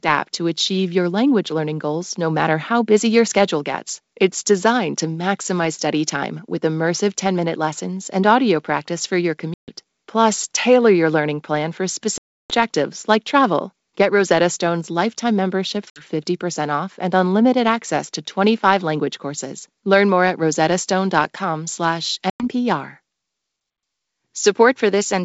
app to achieve your language learning goals no matter how busy your schedule gets. It's designed to maximize study time with immersive 10 minute lessons and audio practice for your commute. Plus, tailor your learning plan for specific objectives like travel. Get Rosetta Stone's lifetime membership 50% off and unlimited access to 25 language courses. Learn more at rosettastone.com/npr. Support for this